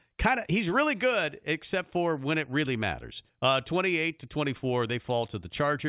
kind of, he's really good, except for when it really matters. Uh, 28 to 24, they fall to the Chargers.